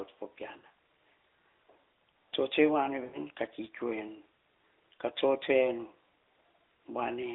ppo piana. Tsitsue wanu veni ka kikiu enu ka tsotsoenu boane